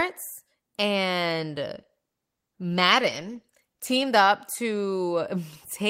Sports and Madden teamed up to take